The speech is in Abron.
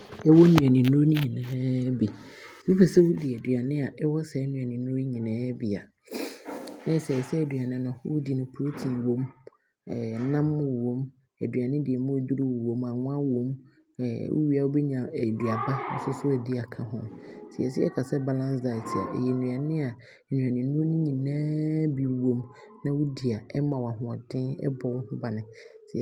ɛwɔ nnuane nnuro no nyinaa bi. Wopɛsɛ wodi nnuane a ɛwɔ saa nnuane nnuro no nyinaa bi a, na ɛɛsɛ sɛ aduane no, woodi no protein wɔ mu, ɛnam wɔ mu, aduane deɛ ɛmu yɛ duru wɔ mu, anwa wɔ mu wowie nso a wobɛnya aduaba nso aadi aka ho. Nti yɛse yɛka sɛ balance diet a ɛyɛ nnuane a, nnuane nnuro no nyinaa bi wɔ mu, na wodi a ɛma wo ahoɔden ɛbɔ wo ho bane. Nti